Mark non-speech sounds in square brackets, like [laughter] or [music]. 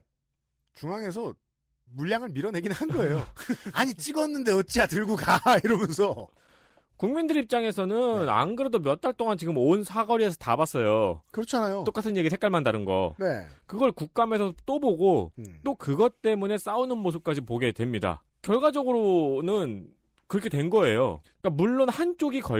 중앙에서 물량을 밀어내긴 한 거예요. [laughs] 아니 찍었는데 어찌야 아 들고 가 이러면서 국민들 입장에서는 네. 안 그래도 몇 달 동안 지금 온 사거리에서 다 봤어요. 그렇잖아요. 똑같은 얘기 색깔만 다른 거. 네. 그걸 국감에서 또 보고 음. 또 그것 때문에 싸우는 모습까지 보게 됩니다. 결과적으로는 그렇게 된 거예요. 그러니까 물론 한쪽이